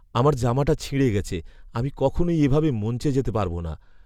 আমার জামাটা ছিঁড়ে গেছে। আমি কখনই এভাবে মঞ্চে যেতে পারব না।